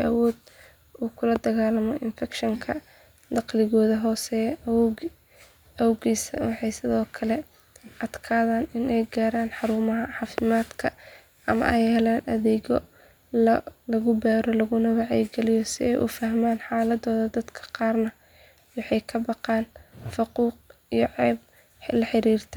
awood uu kula dagaallamo infekshanka dakhligooda hooseeya awgiis waxay sidoo kale ku adkaataa in ay gaaraan xarumaha caafimaadka ama ay helaan adeegyo lagu baaro laguna wacyigeliyo si ay u fahmaan xaaladdooda dadka qaarna waxay ka baqaan faquuq iyo ceeb la xiriirta